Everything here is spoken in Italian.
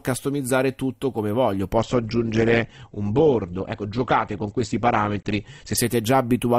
customizzare tutto come voglio, posso aggiungere un bordo. Ecco, giocate con questi parametri. Se siete già abituati